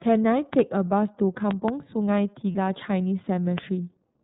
can I take a bus to Kampong Sungai Tiga Chinese Cemetery